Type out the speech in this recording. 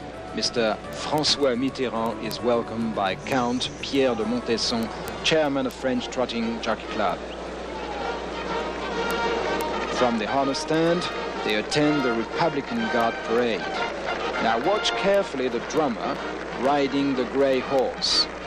Mr. François Mitterrand is welcomed by Count Pierre de Montesson, chairman of French Trotting Jockey Club. From the harness stand, they attend the Republican Guard parade. Now watch carefully the drummer riding the grey horse.